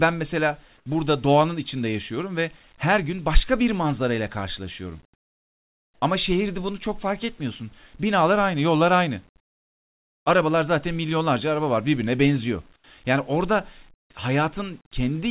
ben mesela burada doğanın içinde yaşıyorum ve her gün başka bir manzara ile karşılaşıyorum. Ama şehirde bunu çok fark etmiyorsun. Binalar aynı, yollar aynı. Arabalar zaten milyonlarca araba var birbirine benziyor. Yani orada hayatın kendi